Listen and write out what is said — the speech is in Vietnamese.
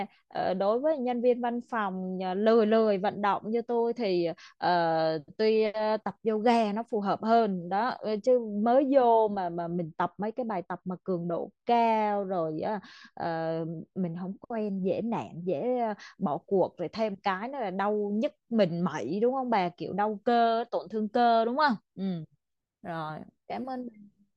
ờ, đối với nhân viên văn phòng ờ, lười lười vận động như tôi thì ờ, tuy ờ, tập yoga nó phù hợp hơn đó ờ, chứ mới vô mà mà mình tập mấy cái bài tập mà cường độ cao rồi á, ờ, mình không quen dễ nản dễ ờ, bỏ cuộc rồi thêm cái nữa là đau nhức mình mẩy đúng không bà kiểu đau cơ tổn thương cơ đúng không ừ rồi cảm ơn bạn